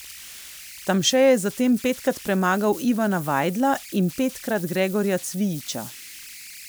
Tamše je zatem petkrat premagal Ivana Vajdla in petkrat Gregorja Cvijiča.